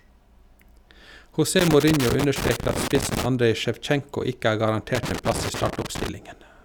José Mourinho understreker at spissen Andrej Sjevtsjenko ikke er garantert en plass i startoppstillingen.